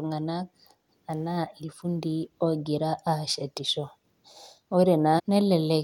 iltung'ana naa ilfundii oogira aashetisho, ore naa nelelek